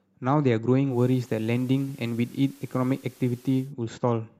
now there are growing worries that lending and with it economic activity will stall